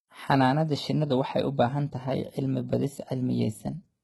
Xannaanada shinnidu waxay u baahan tahay cilmi-baadhis cilmiyaysan.